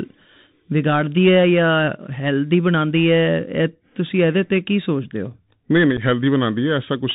ਵਿਗਾੜਦੀ ਹੈ ਜਾਂ ਹੈਲਦੀ ਬਣਾਉਂਦੀ ਹੈ ਤੁਸੀਂ ਇਹਦੇ ਤੇ ਕੀ ਸੋਚਦੇ ਹੋ ਨਹੀਂ ਨਹੀਂ ਹੈਲਦੀ ਬਣਾਉਂਦੀ ਹੈ ਐਸਾ ਕੁਝ